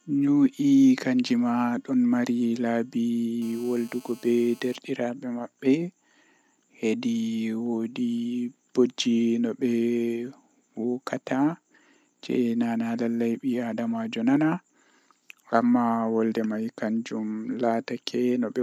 Arande kam mi habdan mi wada no mi wadata pat mi nasta nder mofngal kuugal man, Tomi nasti mi heɓa ɓe yerdake be am yoɓe yerdi be am ɓe accini am ko dume haa juɗe am jotta mi naftiran be yerda jei ɓe wanni am mi huwa